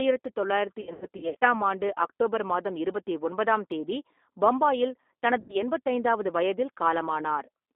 ஆயிரத்து தொள்ளாயிரத்தி எண்பத்தி எட்டாம் ஆண்டு அக்டோபர் மாதம் இருபத்தி ஒன்பதாம் தேதி பம்பாயில் தனது எண்பத்தி ஐந்தாவது வயதில் காலமானார்.